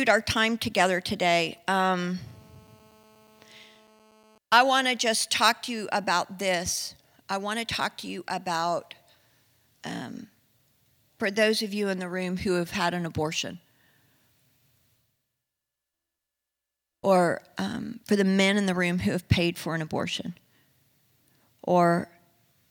our time together today, um, I want to just talk to you about this. I want to talk to you about, um, for those of you in the room who have had an abortion, or um, for the men in the room who have paid for an abortion, or